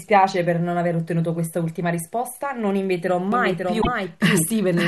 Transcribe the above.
dispiace per non aver ottenuto questa ultima risposta, non inviterò mai più Steven nel